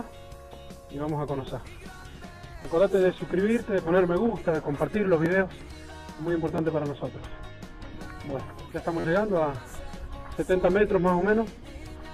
y vamos a conocer. Acordate de suscribirte, de poner me gusta, de compartir los videos, muy importante para nosotros. Bueno, ya estamos llegando a 70 metros más o menos.